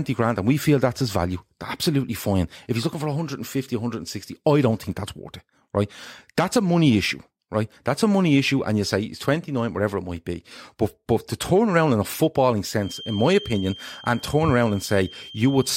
grand and we feel that's his value, absolutely fine. If he's looking for 150, 160, I don't think that's worth it, right? That's a money issue right? That's a money issue, and you say it's 29, whatever it might be. But but to turn around in a footballing sense, in my opinion, and turn around and say you would